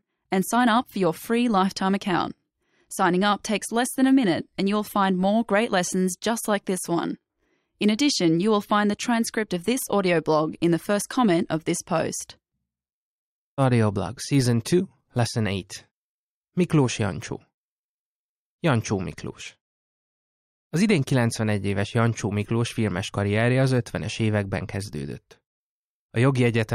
and sign up for your free lifetime account. Signing up takes less than a minute and you'll find more great lessons just like this one. In addition, you will find the transcript of this audio blog in the first comment of this post. Audio blog Season 2, Lesson 8 Miklós Jancsó Jancsó Miklós Az idén 91 éves Jancsó Miklós filmes karrierje az 50-es években kezdődött. A jogi egyetemet